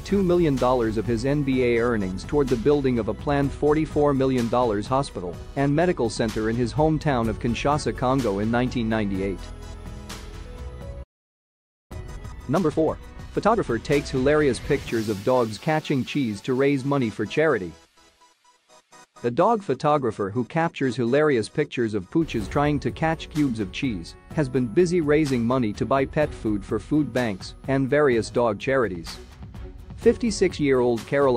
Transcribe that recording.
$2 million of his NBA earnings toward the building of a planned $44 million hospital and medical center in his hometown of Kinshasa, Congo in 1998. Number 4. Photographer takes hilarious pictures of dogs catching cheese to raise money for charity. The dog photographer who captures hilarious pictures of pooches trying to catch cubes of cheese has been busy raising money to buy pet food for food banks and various dog charities. 56-year-old Carolyne